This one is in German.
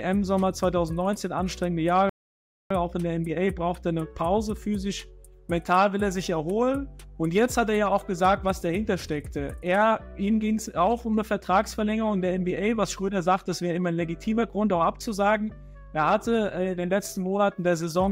WM-Sommer 2019 anstrengende Jahre, auch in der NBA, braucht er eine Pause physisch. Mental will er sich erholen. Und jetzt hat er ja auch gesagt, was dahinter steckte. Er, ihm ging es auch um eine Vertragsverlängerung der NBA, was Schröder sagt, das wäre immer ein legitimer Grund, auch abzusagen. Er hatte äh, in den letzten Monaten der Saison